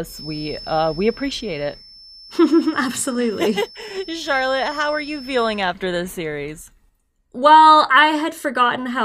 us. We uh, we appreciate it. Absolutely. Charlotte, how are you feeling after this series? Well, I had forgotten how